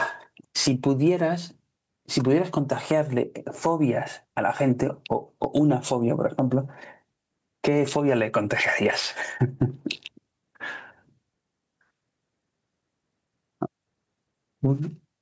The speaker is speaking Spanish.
si pudieras, si pudieras contagiarle fobias a la gente, o, o una fobia, por ejemplo, ¿qué fobia le contagiarías? Mm,